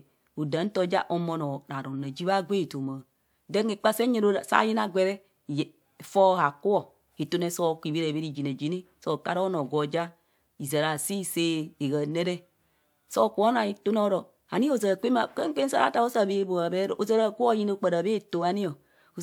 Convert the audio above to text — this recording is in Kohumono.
odam nto ja ohumo rarum ra ji bha gwo etoma. hekpa sen jene ara sayina gwere foo haku itune soku ibherebhe iginoigine o. soo kuara noo gwo ja hizaa rasi hisaa hahan re soo kubho naa itune ro ani ozaa kwem o, kwen kwen saa ra taa bho saa bha bhoa bhero hozaa akwo hoyina okparaa bha too bhoni o